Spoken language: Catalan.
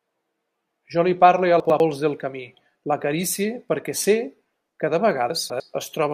Jo li parle a la pols del camí, l'acaricie, perquè sé que, de vegades, es troba